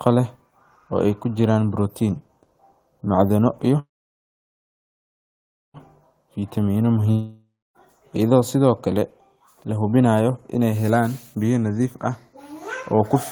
leh, ayado lahunaayo inaay helaan biya nadiif ah,